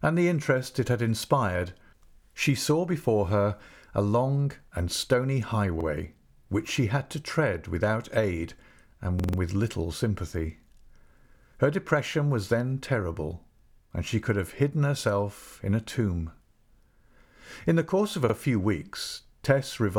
and the interest it had inspired, she saw before her a long and stony highway which she had to tread without aid and with little sympathy. Her depression was then terrible, and she could have hidden herself in a tomb. In the course of a few weeks, Tess